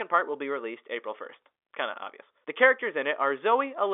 part will be released April 1st kind of obvious. The characters in it are Zoe,